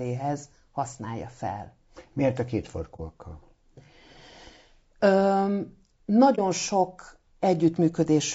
használja fel. Miért a két Öm, nagyon sok együttműködésünk